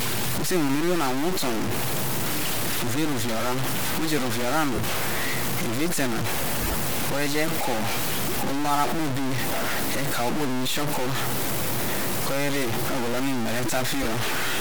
wete wane̱ ro vie ora, we je rovie ora no ewao ete̱ na were je ko olua ra kpobi ko ahwo kpobi ni kio̱ko̱ ko eve me gwolo ne no me̱re̱ ta fi lo